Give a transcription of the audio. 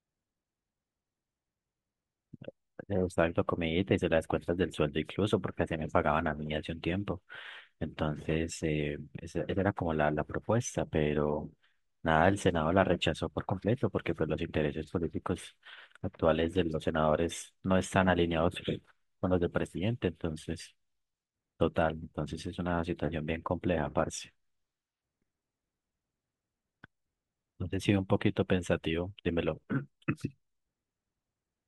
Le gustaba la comidita y se las cuentas del sueldo incluso, porque así me pagaban a mí hace un tiempo. Entonces, eh, esa, esa era como la, la propuesta, pero nada, el Senado la rechazó por completo, porque pues los intereses políticos actuales de los senadores no están alineados con los del presidente. Entonces, total, entonces es una situación bien compleja, parce. Entonces, sí, un poquito pensativo, dímelo.